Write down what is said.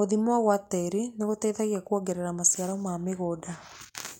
Gũthimwo gwa tĩĩri nĩgũteithagia kũongerera maciaro ma mũgũnda.